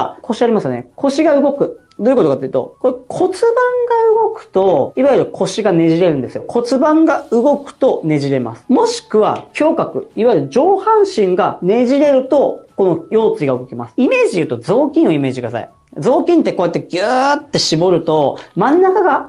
ら、腰ありますよね。腰が動く。どういうことかっていうと、これ骨盤が動くと、いわゆる腰がねじれるんですよ。骨盤が動くとねじれます。もしくは、胸郭、いわゆる上半身がねじれると、この腰椎が動きます。イメージで言うと雑巾をイメージください。雑巾ってこうやってギューって絞ると、真ん中が